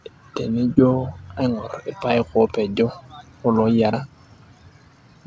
tenijo kaing'or irpaek oopejo olooyiara,